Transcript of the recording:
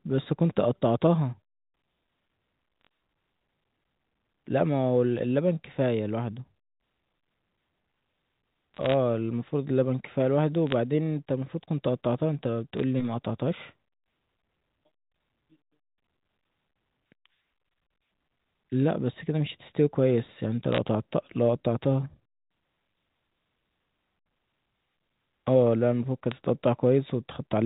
بس كنت قطعتها لا ما هو اللبن كفاية لوحده اه المفروض اللبن كفاية لوحده وبعدين انت المفروض كنت قطعتها انت بتقول لي ما قطعتهاش لا بس كده مش هتستوي كويس يعني انت لو قطعتها لو قطعتها اه لا المفروض كانت تتقطع كويس وتحط عليها